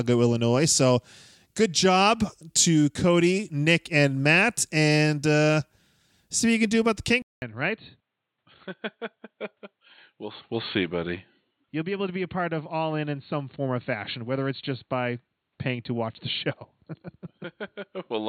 Illinois. So good job to Cody, Nick, and Matt. And uh, see what you can do about the kingpin, right? we'll we'll see, buddy. You'll be able to be a part of All In in some form or fashion, whether it's just by paying to watch the show. well,